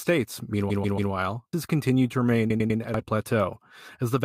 States, meanwhile, cases continue to remain at high plateau as the